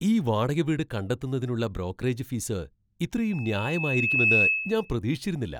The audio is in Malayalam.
ഈ വാടക വീട് കണ്ടെത്തുന്നതിനുള്ള ബ്രോക്കറേജ് ഫീസ് ഇത്രയും ന്യായമായിരിക്കുമെന്ന് ഞാൻ പ്രതീക്ഷിച്ചിരുന്നില്ല!